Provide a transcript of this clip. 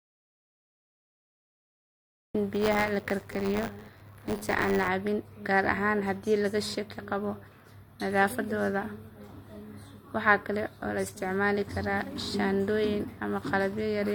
isticmaalo in biyaha la karkariyo inta aan la cabbin gaar ahaan haddii laga shaki qabo nadaafaddooda. Waxa kale oo la isticmaali karaa shaandhooyin ama qalabyo yaryar